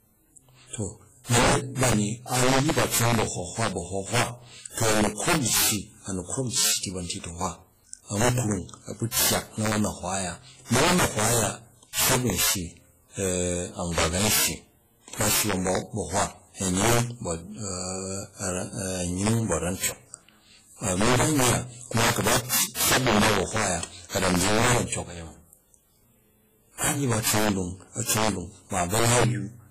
To banyet ba ni a nu ryyi ba cong bu a̱ hwa-hwa, bu a̱hwa-hwa, ku a nu krok du̱cci anu krok du̱cci ti ba̱nti tuhwa an nkrung, a bu tyyak na̱won na̱hwa, na̱won na̱hwa a̱hya, shep an shyi a̱ngbak a̱n shyi, a̱nyring bu a̱ran a̱nyring bu̱ a̱ra̱ntyok, ani ba nyya, ku ma ku ba tu tyak ban ba bahwa aya arambrying bu arantyok ayemi, a ryyi ba cong ndung, a cong ndung, ba banyeyyu